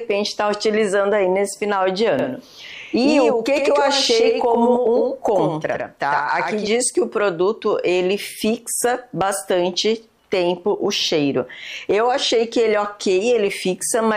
repente estar tá utilizando aí nesse final de ano. E o que, que eu achei como um contra, tá? Aqui diz que o produto ele fixa bastante tempo o cheiro. Eu achei que ele ok, ele fixa, mas